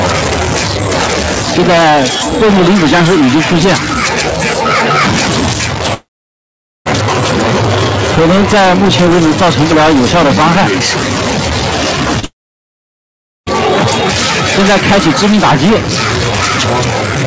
现在愤怒领主僵尸已经出现，可能在目前为止造成不了有效的伤害。现在开启致命打击，